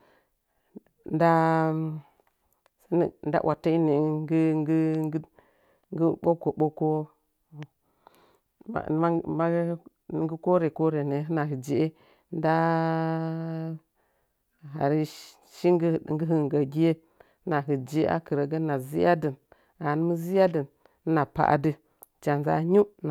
nda watə inə’ə nggɨ-nggɨ ɓokko – bokoo manggi kore – kore nə’ə htnə hɨ je’ə nda harishi “nggɨ nggɨ hənggəgi htnəa htje’ə akɨrəgə htnəa zɨyadɨn ahɨntmɨ zɨ’yadin htnəa pa’adit htcha nza’a ngiu htnəa